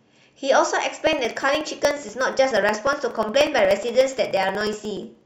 he also explained that culling chickens is not just a response to complaint by residents that they are noisy